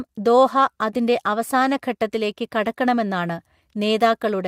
Doha അതിന്റെ അവസാന ഘട്ടത്തിലേക്ക് കടക്കണമെന്നാണ് നേതാക്കളുടെ